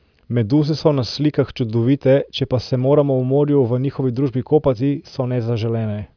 Meduze so na slikah čudovite, če pa se moramo v morju v njihovi družbi kopati, so nezaželene.